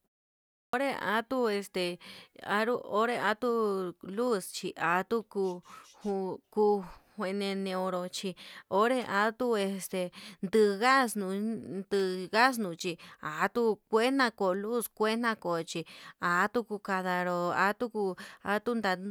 Onre atuu este onré atuu nduu luz chí atuu kuu, nju nguene niuru chí ore atuu este ndu gas ndu ngaxnuu chí atu kuena ko luz kuena ko chí, atuu kukandaru atuku atuu